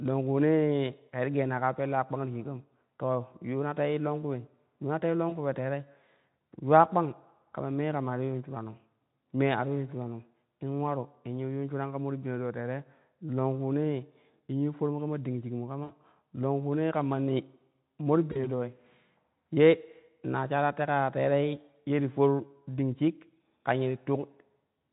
Longkuunee ke ti geena kaa pelle a kpang li shikkan, to yuuna tei longku luen, yuna tei longku ule terei yuula kpang kama mee kamai to yuur shuranum mee a ti yuu shuranum bo ularu in yiu yuun shuran ka mor bimi do tere longkuunee in yiu for mu kama ding shik mu kama longkuunee ka manni mor bino dooi ye nashara teka ya terei ye ti for ding shik key ye ti tuk